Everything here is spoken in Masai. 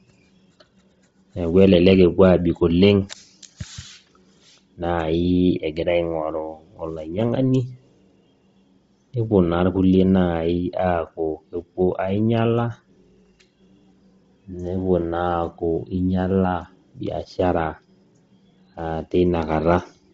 Neeku elelek epuo aabik oleng',naai egirai ainkoru olanyiankani ,nepuo naa nai kulie aapuo ainyiala, nepuo naaku inyiala biashara tinakata.